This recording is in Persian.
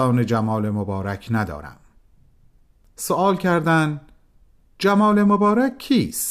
جمال مبارک ندارم سوال کردن جمال مبارک کیست؟